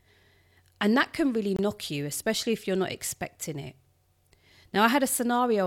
And that can really knock you, especially if you're not expecting it. Now, I had a scenario